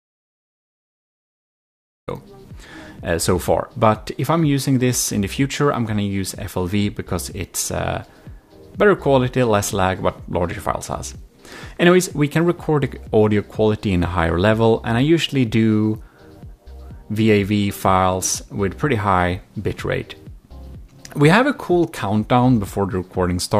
that video. Uh, so far. But if I'm using this in the future, I'm gonna use FLV because it's uh, better quality, less lag, but larger file size. Anyways, we can record the audio quality in a higher level and I usually do WAV files with pretty high bitrate. We have a cool countdown before the recording